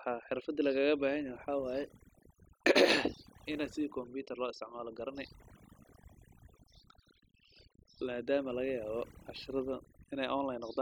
xirfadaha lagaga baahan yaa inuu xawaye inasi kombiutar loo isticmaalo garanay. La daa ma lageeyo casharada in ay online khudaam